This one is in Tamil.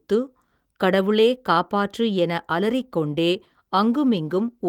முத்து, கடவுளே காப்பாற்று, என அலறிக்கொண்டே, அங்குமிங்கும்